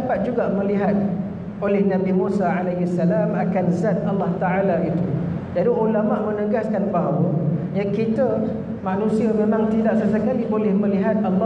dapat juga melihat oleh Nabi Musa alaihi salam akan zat Allah taala itu jadi ulama menegaskan bahawa yang kita manusia memang tidak sesekali boleh melihat Allah